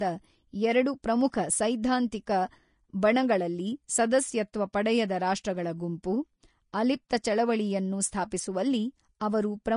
ಎರಡು ಪ್ರಮುಖ ಸೈದ್ಧಾಂತಿಕ ಬಣಗಳಲ್ಲಿ ಸದಸ್ಯತ್ವ ಪಡೆಯದ ರಾಷ್ಟ್ರಗಳ ಗುಂಪು, ಅಲಿಪ್ತ ಚಳವಳಿಯನ್ನು ಸ್ಥಾಪಿಸುವಲ್ಲಿ ಅವರು